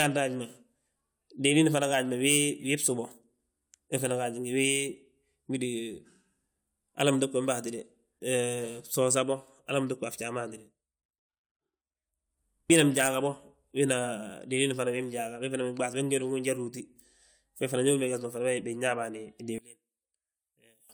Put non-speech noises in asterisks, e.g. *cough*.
yaanta haji ma, diliin fana gaaji ma wii, bsu bo, we fana gaaj, ngi wii, wi dú halla bintuug bembe hatide, *hesitation* bsoosa bo, halla bintuugfi a fjaa ma hatide? Binan bjaaga bo, wina diliin wii njaaga, diliin wii njaaga, be fana binɓas *unintelligible* we ge dúf njan rúuti, *unintelligible* binñaa bâan diliin,